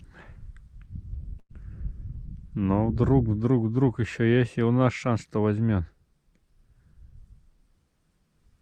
Но вдруг, вдруг, вдруг еще есть, и у нас шанс-то возьмет.